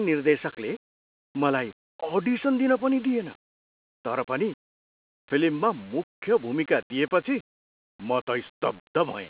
निर्देशकले मलाई अडिसन दिन पनि दिएन तर पनि फिल्ममा मुख्य भूमिका दिएपछि म त स्तब्ध भएँ।